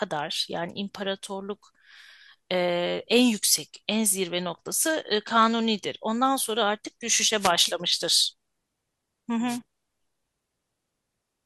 kadar yani imparatorluk e, en yüksek, en zirve noktası e, Kanuni'dir. Ondan sonra artık düşüşe başlamıştır. Hı hı.